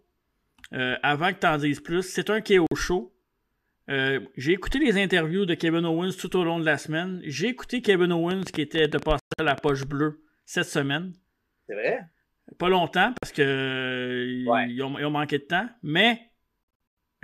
Euh, avant que en dises plus, c'est un KO show. Euh, j'ai écouté les interviews de Kevin Owens tout au long de la semaine. J'ai écouté Kevin Owens qui était de passage à la poche bleue cette semaine. C'est vrai? Pas longtemps parce que ont manqué de temps, mais